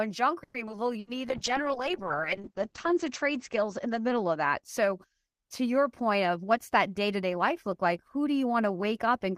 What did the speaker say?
in junk removal, you need a general laborer and the tons of trade skills in the middle of that. So to your point of what's that day-to-day life look like? Who do you want to wake up and